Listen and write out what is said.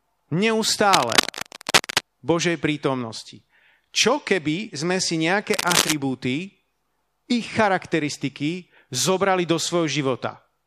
neustále, Božej prítomnosti. Čo keby sme si nejaké atribúty, ich charakteristiky zobrali do svojho života.